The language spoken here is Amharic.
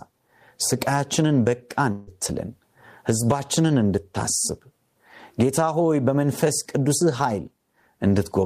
ስቃያችንን በቃ እንድትለን፣ ሕዝባችንን እንድታስብ፣ ጌታ ሆይ በመንፈስ ቅዱስህ ኃይል